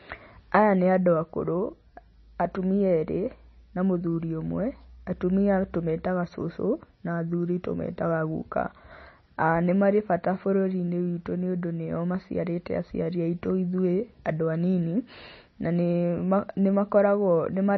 Aya nĩ andũ akũrũ, atumia erĩ na mũthuri ũmwe, atumia tũmetaga cũcũ na athuri tũmetaga guka. Nĩ marĩ bata bũrũri-inĩ witũ nĩũndũ nĩo maciarĩte aciari aitũ ithuĩ andũ anini na nĩmakoragwo,